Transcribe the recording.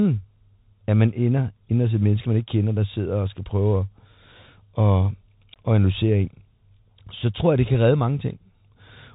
at man ender, inden at et man ikke kender, der sidder og skal prøve at, at, at analysere en, så tror jeg, det kan redde mange ting.